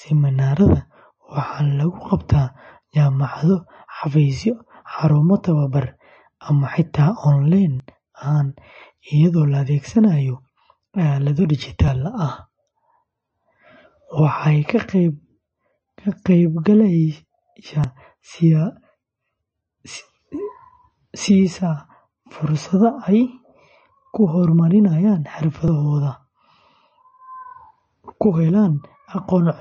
Seminaarada waxaa lagu qabtaa jaamacado, xafiisyo, xarumo tababar, ama xitaa onleen ahaan iyadoo la adeegsanayo aaladaha dijitaalka ah. Waxay ka qeybgalayaasha siisaa fursad ay ku horumariyaan xirfadahooda.